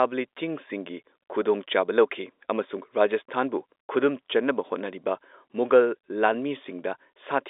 ꯑꯔꯥꯕꯂꯤ ꯆꯤꯡꯁꯤꯡꯒꯤ ꯈꯨꯗꯣꯡ ꯆꯥꯕ ꯂꯧꯈꯤ ꯑꯃꯁꯨꯡ ꯔꯥꯖꯁꯊꯥꯟꯕꯨ ꯈꯨꯗꯨꯝ ꯆꯟꯅꯕ ꯍꯣꯠꯅꯔꯤꯕ ꯃꯨꯘꯜ ꯂꯥꯟꯃꯤꯁꯤꯡꯗ